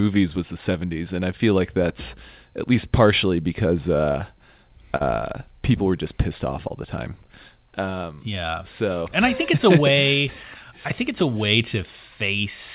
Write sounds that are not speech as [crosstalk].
movies was the '70s, and I feel like that's at least partially because uh, uh people were just pissed off all the time um, yeah. So, and I think it's a [laughs] way. I think it's a way to face